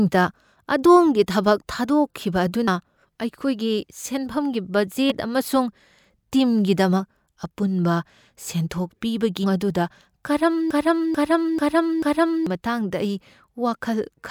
ꯑꯗꯣꯝꯒꯤ ꯊꯕꯛ ꯊꯥꯗꯣꯛꯈꯤꯕ ꯑꯗꯨꯅ ꯑꯩꯈꯣꯏꯒꯤ ꯁꯦꯟꯐꯝꯒꯤ ꯕꯖꯦꯠ ꯑꯃꯁꯨꯡ ꯇꯤꯝꯒꯤꯗꯃꯛ ꯑꯄꯨꯟꯕ ꯁꯦꯟꯊꯣꯛ ꯄꯤꯕꯒꯤ ꯑꯗꯨꯗ ꯀꯔꯝꯅ ꯃꯇꯥꯡꯗ ꯑꯩ ꯋꯥꯈꯜ